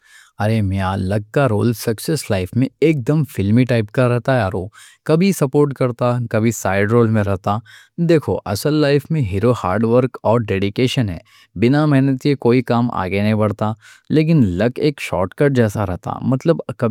ارے میاں لگ کا رول سکسیس لائف میں ایک دم فلمی ٹائپ کا رہتا ہے۔ کبھی سپورٹ کرتا، کبھی سائیڈ رول میں رہتا۔ دیکھو اصل لائف میں ہیرو ہارڈ ورک اور ڈیڈیکیشن ہے، بینا محنت کے کوئی کام آگے نہیں بڑھتا۔ لیکن لگ ایک شارٹ کٹ جیسا رہتا، مطلب